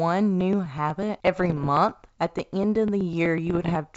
one new habit every month, at the end of the year, you would have